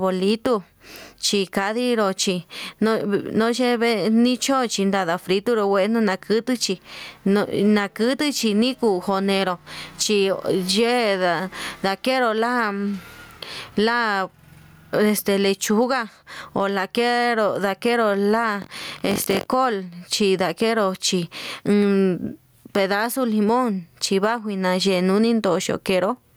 arbolito chikadi nruchi noyeve nichochi nadava'a fritunru nguenu nakuchuchi, nokutu xhini kunero chiye ndakero la'a la este lechuga ho lakero ndakero la'a este cool chindakenro chi uun pedazo limón chibaju nayeinune naiyo nakenro.